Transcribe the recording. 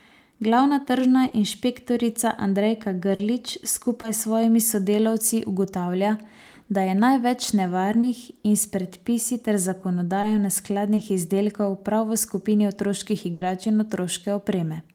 Glavna tržna inšpektorica Andrejka Grlić skupaj s svojimi sodelavci ugotavlja, da je največ nevarnih in s predpisi ter zakonodajo neskladnih izdelkov prav v skupini otroških igrač in otroške opreme.